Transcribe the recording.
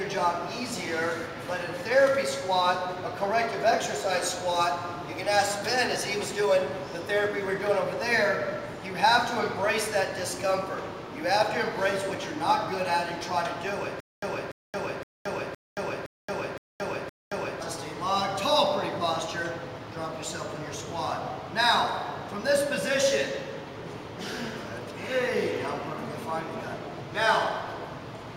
your job easier, but in therapy squat, a corrective exercise squat, you can ask Ben as he was doing the therapy we are doing over there, you have to embrace that discomfort. You have to embrace what you're not good at and try to do it. to stay locked. Tall, pretty posture. Drop yourself in your squat. Now, from this position, hey, I'm working the with that. Now,